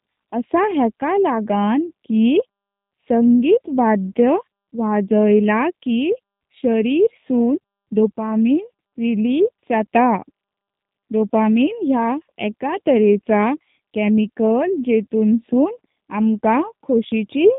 असा एका लागण की संगीत वाध्य वाजायला की शरीर सुन डोपामिन रिलीज जाता। डोपामिन ह्या एकाटेरेचा केमिकल जेऊनसुन आमका खुशिची